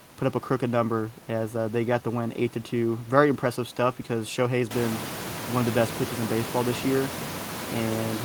put up a crooked number as uh, they got the win 8 to 2. Very impressive stuff because Shohei's been one of the best pitchers in baseball this year and